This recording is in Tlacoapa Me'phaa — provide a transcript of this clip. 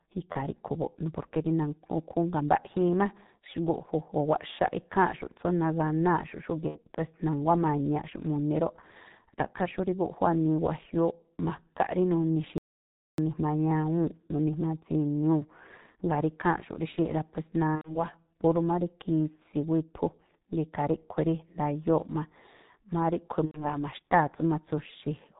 Ikhaa ríꞌkhui̱ porke rí jngáa̱ mbaꞌjiin má gu̱ꞌju̱ o̱ wa̱ꞌxaꞌ ikháa̱nꞌxu̱ꞌ tsú naganáa̱nꞌxu̱ꞌ xúgi̱ꞌ, pues na̱nguá ima̱ñaꞌxu̱ꞌ mu̱ni̱ rúꞌ. Ra̱ꞌkhááꞌ xú rí gu̱ꞌjú wanii wajiúúꞌ, makaꞌ rí nuni̱ xi, nuni̱ jma̱a ñawúu̱nꞌ, nuni̱ jma̱a tsiniuu̱, jngáa̱ rí ikháa̱nꞌxu̱ꞌ rí xíi̱ꞌ rá, pues nánguá, púrú má rí khitsi̱ ú iphú, jngáa̱ ikhaa ríꞌkhui̱ rí ndayóo̱ má ríꞌkhui̱ ma̱xtáa̱ tsú matsu̱xi̱